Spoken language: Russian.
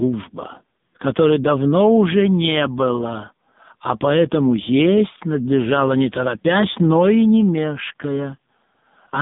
служба, которой давно уже не было, а поэтому есть надлежало не торопясь, но и не мешкая – а